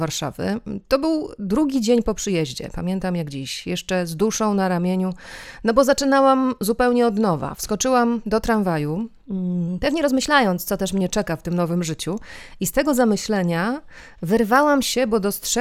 Warszawy, to był drugi dzień po przyjeździe. Pamiętam jak dziś, jeszcze z duszą na ramieniu, no bo zaczynałam zupełnie od nowa. Wskoczyłam do tramwaju, Mm, pewnie rozmyślając, co też mnie czeka w tym nowym życiu. I z tego zamyślenia wyrwałam się, bo dostrzegłam